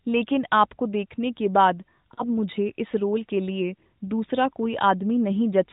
ਲੇਕੀਨ ਆਪਕੋ ਦੇਖਨੇ ਕੇ ਬਾਦ ਮੁਝੇ ਇਸ ਰੋਲ ਕੇ ਲੀਏ ਦੂਸਰਾ ਕੋਈ ਆਦਮੀ ਨਹੀਂ ਜਚ